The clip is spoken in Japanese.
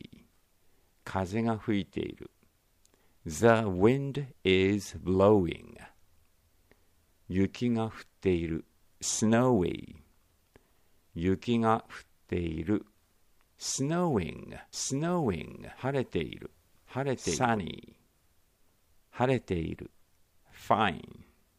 風が吹いている The wind is blowing 雪が降っている snowy 雪が降っている snowing 晴れている sunny 晴れている fine